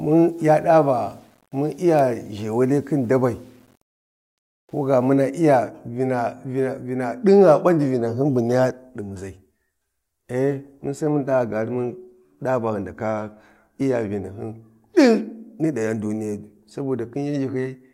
mun ya ɗaa va mun Iya ʒhewali khin davai, ko ga muna Iya ɗin gha ɓandi Vinahin bu niya di muʒai mun sai mun ɗaa gali mun ɗa van ghi ndaka Iya vinahin ɗin ni da ghan duniyai, saboda khin yan ʒhaliyai